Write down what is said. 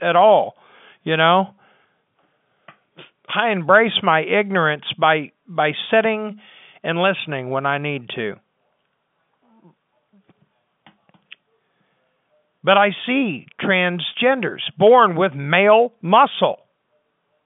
at all. You know, I embrace my ignorance by by sitting and listening when I need to. but I see transgenders born with male muscle.